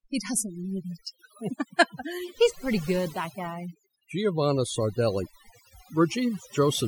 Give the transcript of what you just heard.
He doesn't need it. He's pretty good, that guy. Giovanna Sardelli. Rajiv Joseph's